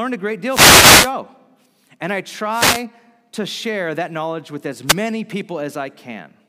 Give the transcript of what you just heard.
learned a great deal from your show, and I try to share that knowledge with as many people as I can.